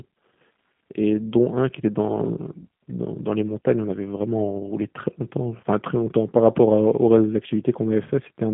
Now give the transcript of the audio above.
et dont un qui était dans, dans, dans les montagnes. On avait vraiment roulé très longtemps, enfin très longtemps par rapport à- au reste des activités qu'on avait fait. C'était un